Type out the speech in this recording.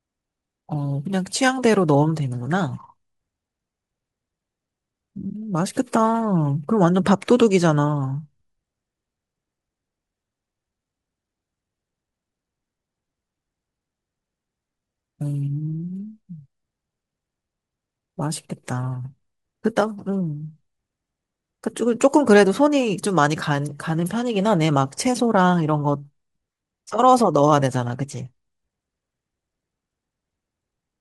어, 그냥 취향대로 넣으면 되는구나. 음, 맛있겠다. 그럼 완전 밥도둑이잖아. 음, 맛있겠다. 그다, 음. 그, 조금 조금 그래도 손이 좀 많이 가, 가는 편이긴 하네. 막 채소랑 이런 거 썰어서 넣어야 되잖아. 그치?